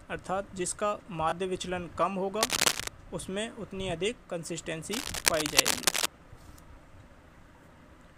अर्थात जिसका माध्य विचलन कम होगा उसमें उतनी अधिक कंसिस्टेंसी पाई जाएगी